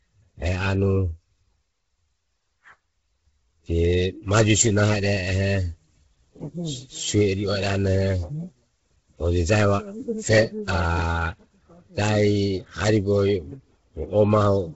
i e e oho sue e ri o iranoho rue va o jahi aribovioho oe mahu